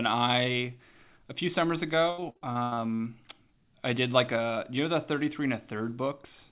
I, a few summers ago, um, I did like a, you know, the 33 and a third books?